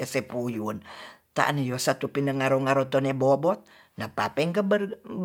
wise puyun tane satu pinengaro-ngaro tone bobot napapengkem ber-bergun